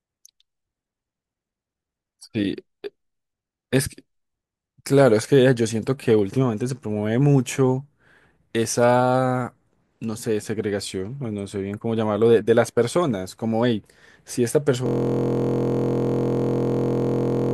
Sí, es que, claro, es que yo siento que últimamente se promueve mucho. esa, no sé, segregación, o no sé bien cómo llamarlo, de, de las personas, como, hey, si esta persona